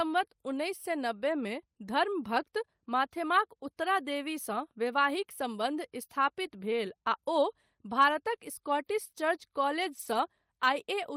सम्वत उन्नैस सए नब्बे मे धर्मभक्त माथेमाक उत्तरादेवीसँ वैवाहिक सम्बन्ध स्थापित भेल आ ओ भारतक स्कटिस चर्च कलेजसँ आई.ए.उत्तीर्ण